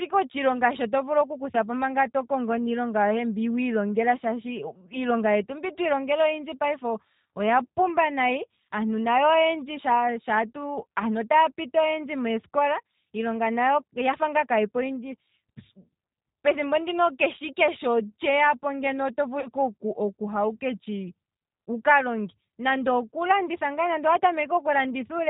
ike otshilonga shi toku thapo manga tokoko iilonga yohe mbi wiilongela shaashi iilonga yetu mbi twiilongela oya pumba nayi, aantu nayo otaa piti oyendji mosikola, iilonga nayo oyafa ngaa kayipo oyindji, pethimbo ndino keshe ike sho tsheyapo ngeno, oto vulu ike okuha wuka longe, nenge oku landitha ngaa, nande owa tameke ike oku landitha